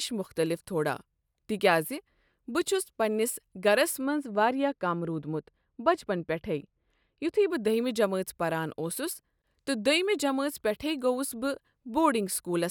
نِش مختلف تھوڑا تِکیازِ بہٕ چھُس پننِس گرس منٛز واریاہ کم روٗدمُت بچپن پٮ۪ٹھٕے یُتھُے بہٕ دٲہِمہ جمٲژ پران اوسُس تہٕ دۄیٛمہِ جمٲژ پٮ۪ٹھٕے گوٚوُس بہٕ بورڈنٛگ سکوٗلَس